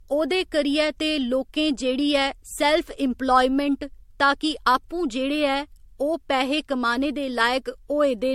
ओह्दे करियै ते लोकें जेह्ड़ी ऐ सैल्फ इम्पलायमैंट ताकि आपूं जेह्ड़े ऐ ओह् पैहे कमाने दे लायक होए दे